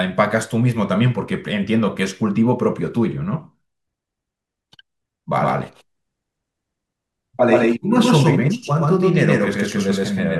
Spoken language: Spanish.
empacas tú mismo también, porque entiendo que es cultivo propio tuyo, ¿no? Vale. Vale, y tú más o menos, ¿cuánto dinero crees que sueles generar?